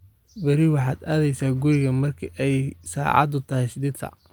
Berri waxaad aadaysaa guriga marka ay saacadu tahay sideed saac